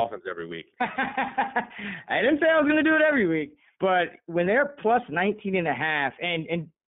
Dolphins every week. I didn't say I was going to do it every week, but when they're plus 19 and a half, and and